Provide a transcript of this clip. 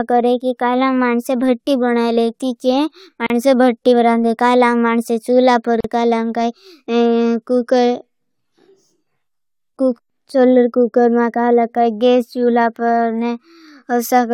भटी बनाये। लेती चे मनसे भटी बरांधे। कालां मणसे चूला पर कालां काई कूकर चूलर कूकर मां कालां काई गेश चूला पर ने। हस्सा